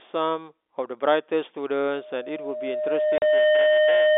some of the brightest students and IT would be interesting to interact with them